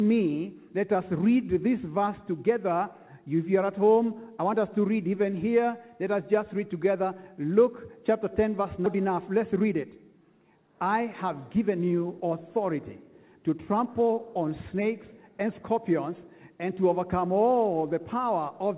me. Let us read this verse together. If you are at home, I want us to read even here. Let us just read together. Luke chapter 10, verse enough. Let's read it. I have given you authority to trample on snakes and scorpions and to overcome all the power of